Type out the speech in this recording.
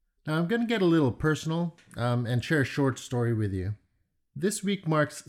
Now, I'm going to get a little personal um, and share a short story with you. This week marks